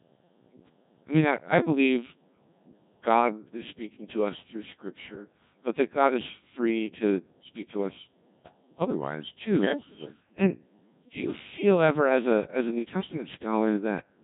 I mean, I, I believe God is speaking to us through Scripture, but that God is free to speak to us otherwise too. Absolutely. And do you feel ever, as a as a New Testament scholar, that